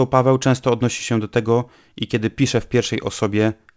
Paweł często odnosi się do tego i kiedy pisze w pierwszej osobie